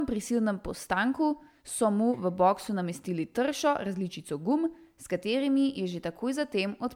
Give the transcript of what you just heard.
prisilnem postanku so mu v boksu namestili tršo različico gum, s katerimi je že takoj zatem